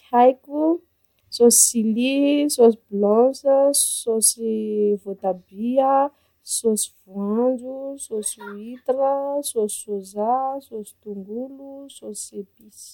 haiko: saosy sili, saosy blanche, saosy voatabia, saosy voanjo, saosy huitre, saosy soja, saosy tongolo, saosy epice.